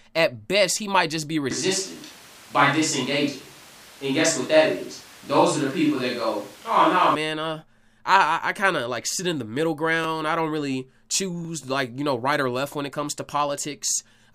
at best, he might just be resistant by disengaging. And guess what that is? Those are the people that go, oh, nah, man, uh, I, I, I kind of like sit in the middle ground. I don't really choose like, you know, right or left when it comes to politics.